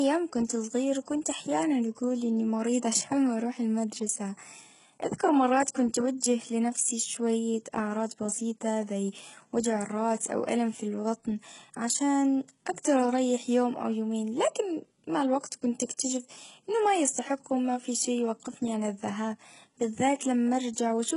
ايام كنت صغير كنت احيانا يقول لي اني مريضة عشان ما اروح المدرسة. اذكر مرات كنت اوجه لنفسي شوية اعراض بسيطة زي وجع الراس او الم في البطن عشان اقدر اريح يوم او يومين لكن مع الوقت كنت أكتشف انه ما يستحق وما في شي يوقفني عن الذهاب بالذات لما ارجع واشوف